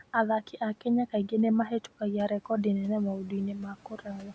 Athaki a Kenya kaingĩ nĩ mahĩtũkagia rekondi nene maũndũ-inĩ ma kũraya.